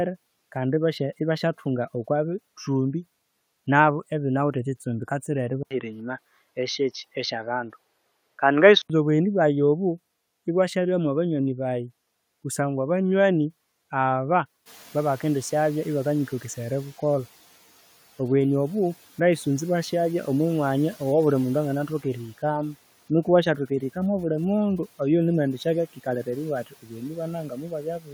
kandi ibasyathunga okwa bithumbi ebinawithe ekitsumbi kitsire eribahira enyuma syaki, esya bandu. Kandi ngayisunz obugheni bwayi obu ibwasyabya mwa banywani bayi kusangwa abanywani aba babakendisabya ibakanyithokesaya eribukolha. Obugheni obu ngayisunza ibwa sabya omwa mwanya owa bulimundu anganthoka erihakamo nikwa ibwa syathoka erikwa mwa bulimundu oyunimwendisyabya akikalira eribugha indi obugheni bwa nanga mubwabya